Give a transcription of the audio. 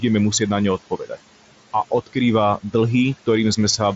budeme musieť na ne odpovedať. A odkrýva dlhy, ktorým sme sa